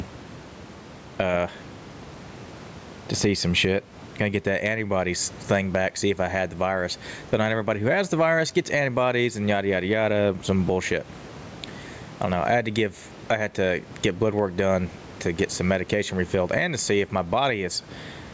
uh, to see some shit. Gonna get that antibodies thing back, see if I had the virus. So not everybody who has the virus gets antibodies and yada yada yada, some bullshit. I don't know. I had to give, I had to get blood work done to get some medication refilled and to see if my body is